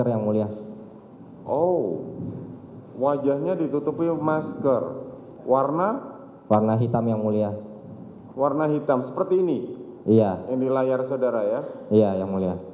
yang mulia. Oh, wajahnya ditutupi masker. Warna? Warna hitam yang mulia. Warna hitam seperti ini. Iya. Yang di layar saudara ya? Iya, yang mulia.